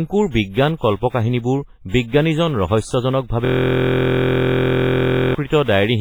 শংকুৰ বিজ্ঞান কল্পকাহিনীবোৰ বিজ্ঞানীজন ৰহস্যজনকভাৱে আৱিষ্কৃত ডায়েৰী